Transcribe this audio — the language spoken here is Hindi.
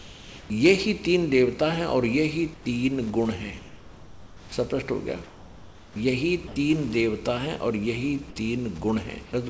ये ही तीन देवता हैं और यही तीन गुण हैं स्पष्ट हो गया यही तीन देवता हैं और यही तीन गुण हैं